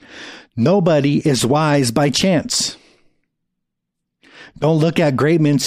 Nobody is wise by chance. Don't look at great men